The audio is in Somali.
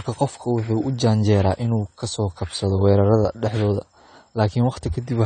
qofka wuxuu u janjeeraa inuu ka soo kabsado weerarrada dhexdooda laakiin waqti ka dib